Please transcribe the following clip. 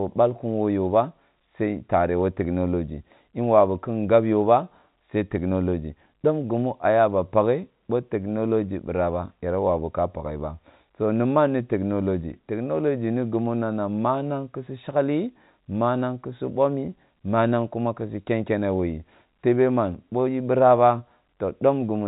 bulkum woh yoh ba saī ko tare woh technology in wawu kin gab yoh ba sai technology domp gimi ah ya pakghe bo technology borah ba yereh wawu ba pakghe ka. So ni man ni technology? Technology ní gimina na manang su shekhiliyi, manang kusu bomi, manang kuma kusu kenkennaeh woh yi, tebe mana? Boyi bíraba toh domp gimi